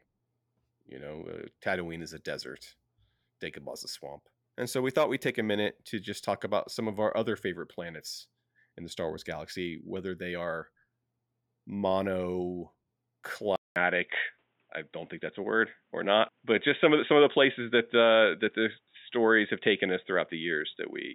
You know, uh, Tatooine is a desert, Dagobah's a swamp, and so we thought we'd take a minute to just talk about some of our other favorite planets in the Star Wars galaxy, whether they are monoclimatic I don't think that's a word or not, but just some of the, some of the places that uh, that the stories have taken us throughout the years that we